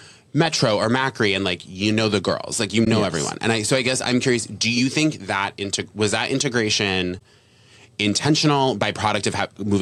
Metro or Macri and like you know the girls, like you know yes. everyone. And I so I guess I'm curious, do you think that into was that integration intentional byproduct of ha- moving